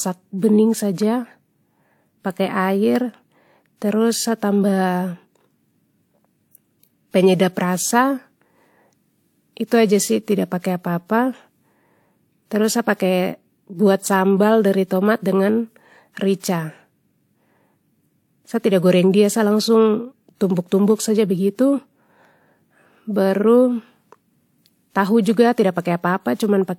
bening saja, pake air terus sa tambah, penyedap rasa, itu aja sih tidak pake apa apa, terus sa pake, buat sambal dari tomat dengan rica. Sa tidak goreng dia sa langsung tumbuk tumbuk saja begitu, baru, tahu juga a tidak pake apa apa cuman pake